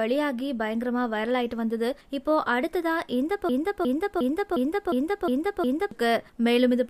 வெளியாகி பயங்கரமா வைரல் ஆயிட்டு வந்தது இப்போ அடுத்ததா இந்த இருக்கு மேலும் இது